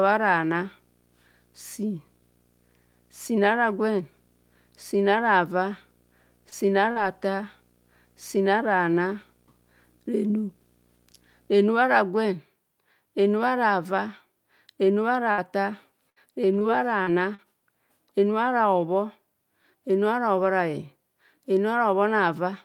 ara aana. Siin ara gwen. Siin ara aava. Siin ara aathar. Siin ara aana. Renub. Renub ara gwen. Renub ara aava. Renub ara aathar. Renub ara. Renub ara aana. Renub ara hobho. Renub ara hobhora yen. Renub ara hobhenava.